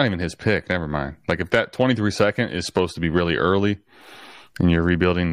even his pick. Never mind. Like if that 23 second is supposed to be really early, and you're rebuilding,